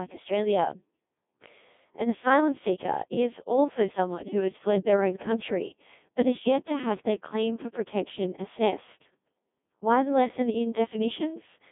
like Australia. An asylum seeker is also someone who has fled their own country but is yet to have their claim for protection assessed. Why the lesson in definitions?